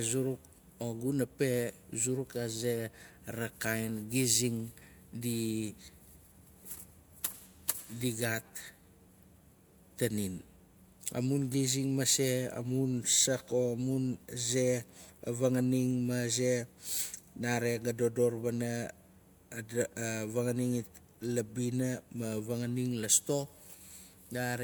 zuruk guna pe zuruk aze ra kain gizing di gaat tanin. Amun gizing mase. mase amun sak o mun ze a vanganing maze nare ga dodor wana. a vanganing i labina ma vanganing la sto, nare